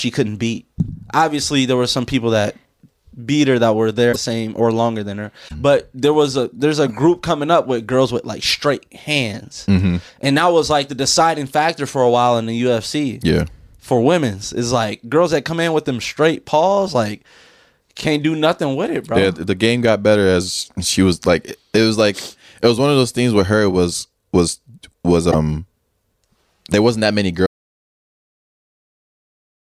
she couldn't beat. Obviously, there were some people that beat her that were there same or longer than her. Mm-hmm. But there was a there's a group coming up with girls with like straight hands, mm-hmm. and that was like the deciding factor for a while in the UFC. Yeah, for women's is like girls that come in with them straight paws, like can't do nothing with it, bro. Yeah, the game got better as she was like it was like it was one of those things where her was was was um there wasn't that many girls